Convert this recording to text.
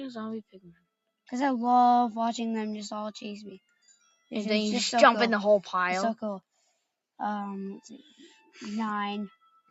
a zombie pigman? Because I love watching them just all chase me. And then you just, just so jump cool. in the whole pile. It's so cool um, let's see, nine,